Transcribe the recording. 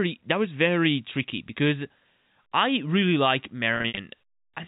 very that was very tricky because I really like Marion. I